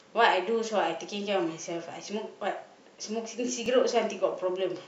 what I do is what I taking care on myself I smoke what smoking cigarette also until got problem